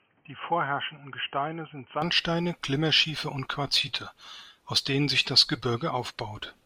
Die vorherrschenden Gesteine sind Sandsteine, Glimmerschiefer und Quarzite, aus denen sich das Gebirge aufbaut.